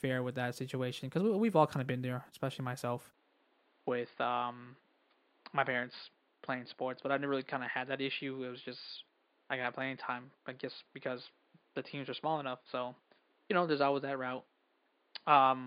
fair with that situation because we, have all kind of been there, especially myself, with um my parents playing sports, but I never really kind of had that issue. It was just I got playing time, I guess because the teams are small enough. So you know, there's always that route. Um,